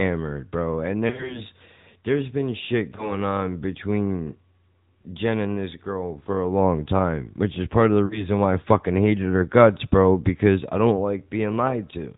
hammered, bro. And there's there's been shit on between Jen and this girl for a long time, which is part of the reason why I fucking hated her guts, bro, because I don't like being lied to.